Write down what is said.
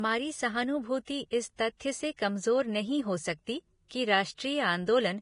हमारी सहानुभूति इस तथ्य से कमजोर नहीं हो सकती कि राष्ट्रीय आंदोलन